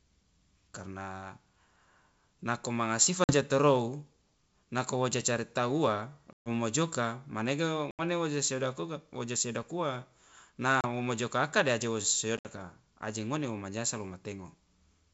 karena nako manga sifat ja torou nako wo cacari tau ua wo mojoka manege ngone wo ja siodak uka wo ja siodak ua, na wo mojoka aka de aje wo si siodaka aje ngone wo manyasal wo matengo,